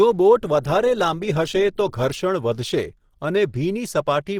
જો બોટ વધારે લાંબી હશે તો ઘર્ષણ વધશે અને ભીની સપાટી